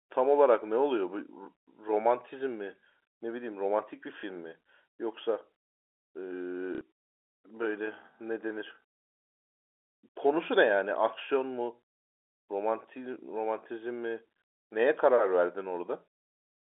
tam olarak ne oluyor? Bu r- romantizm mi? Ne bileyim romantik bir film mi? Yoksa ee, böyle ne denir? Konusu ne yani? Aksiyon mu? Romanti, romantizm mi? Neye karar verdin orada?